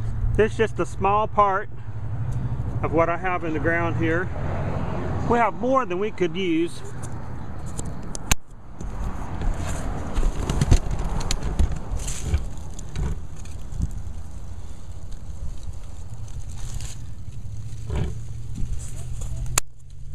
This is just a small part of what I have in the ground here. We have more than we could use.